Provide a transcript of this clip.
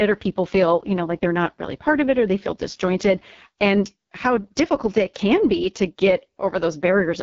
or people feel, you know, like they're not really part of it or they feel disjointed and how difficult it can be to get over those barriers